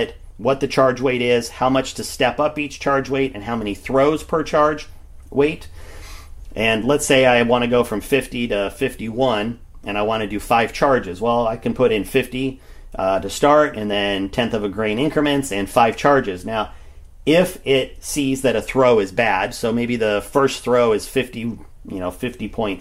it what the charge weight is how much to step up each charge weight and how many throws per charge weight and let's say i want to go from 50 to 51 and i want to do five charges well i can put in 50 uh, to start and then 10th of a grain increments and five charges now if it sees that a throw is bad, so maybe the first throw is 50, you know, 50.4,